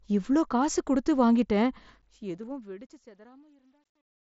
இவ்வளவு காசு கொடுத்து வாங்கிட்டேன். எதுவும் வெடிச்சு செதறாம இருந்தா சரி.